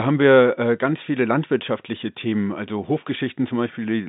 haben wir äh, ganz viele landwirtschaftliche Themen, also Hofgeschichten zum Beispiel, die